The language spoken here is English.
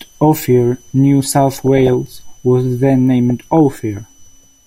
Ophir, New South Wales, was then named Ophir.